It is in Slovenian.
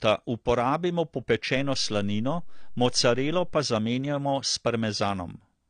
uporabimo popečeno slanino, mocarelo pa zamenjamo s parmezanom.